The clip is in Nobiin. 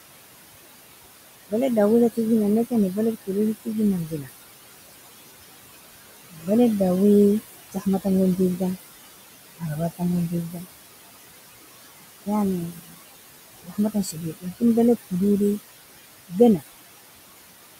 Balad daowila tigjinankeni balad kododel tigjinangena, balad daowi zahmatangon digdan arabatangon digdan, yani zahmatanga shadida lakin balad kododri gena